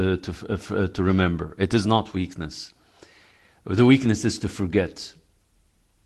to, to, uh, to remember. It is not weakness. The weakness is to forget.